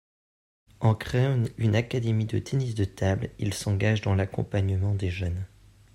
En créant une académie de tennis de table il s'engage dans l'accompagnement des jeunes.